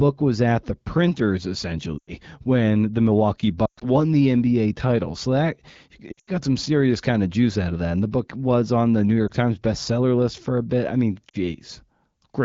book was at the printers essentially when the Milwaukee Bucks won the NBA title. So that she got some serious kind of juice out of that. And the book was on the New York Times bestseller list for a bit. I mean, geez,